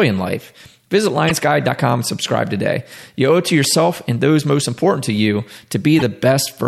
in life. Visit lionsguide.com and subscribe today. You owe it to yourself and those most important to you to be the best